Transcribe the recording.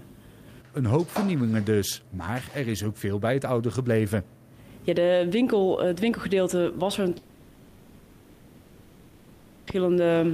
Een hoop vernieuwingen dus, maar er is ook veel bij het oude gebleven. Ja, de winkel, het winkelgedeelte was er natuurlijk verschillende